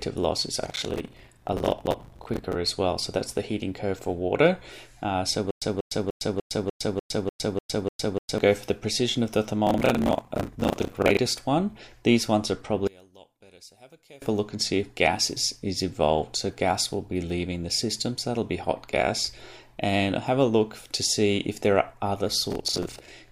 of loss is actually a lot, lot quicker as well. So that's the heating curve for water. Uh, so we'll go for the precision of the thermometer, not, uh, not the greatest one. These ones are probably a lot better. So have a careful look and see if gas is, is evolved. So gas will be leaving the system, so that'll be hot gas. And have a look to see if there are other sorts of